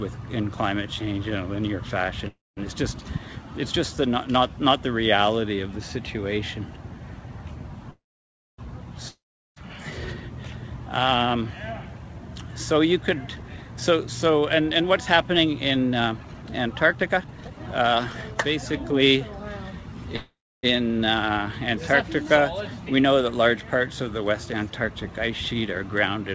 with in climate change in a linear fashion. It's just, it's just the not not not the reality of the situation. um, so you could, so so and and what's happening in uh, Antarctica? Uh, basically, in uh, Antarctica, we know that large parts of the West Antarctic ice sheet are grounded